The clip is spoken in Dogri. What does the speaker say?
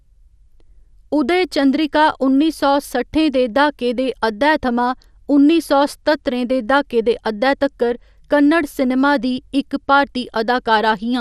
उदय चंद्रिका उन्नी सौ सट्ठएं दे द्हाके दे अद्धै थमां उन्नी सौ सत्तरएं दे द्हाके दे अद्धै तक्कर कन्नड़ सिनेमा दी इक भारती अदाकारा हियां।